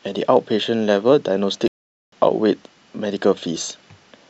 at the outpatient level diagnostic outweighed medical fees